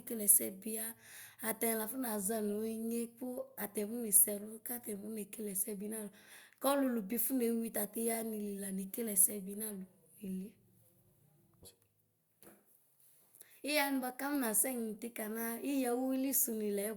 nekele ɛsɛbia atanɩ lafɔ nazanʋ ɩnye kʋ atanɩ afɔnese ɛlʋ katanɩ afɔne kele ɛsɛbɩ nalʋ kʋlʋlʋ bɩ fɔne wi talɩɣa wsnɩbi nekele ɛsɛbi nalʋ ɩli ɩɣa wanɩ kafɔ asɛ nʋ ɩnyitɩ kana sɣa ʋwilisʋ lɛ